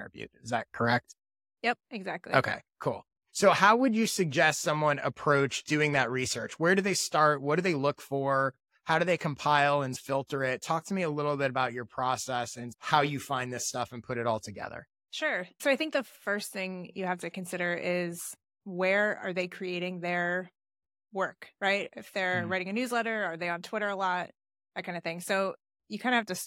interviewed. Is that correct? Yep, exactly. Okay, cool. So, how would you suggest someone approach doing that research? Where do they start? What do they look for? How do they compile and filter it? Talk to me a little bit about your process and how you find this stuff and put it all together. Sure. So I think the first thing you have to consider is where are they creating their work, right? If they're mm-hmm. writing a newsletter, are they on Twitter a lot? That kind of thing. So you kind of have to